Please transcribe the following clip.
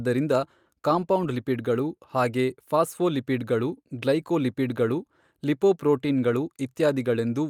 ಆದ್ದರಿಂದ compound lipid ಗಳು ಹಾಗೆ ಫಾಸ್ಫೋಲಿಪಿಡ್ ಗಳು ಗ್ಲೈಕೋಲಿಪಿಡ್ ಗಳು ಲಿಪೊಪ್ರೋಟೀನ್ ಗಳು ಇತ್ಯಾದಿಗಳೆಂದು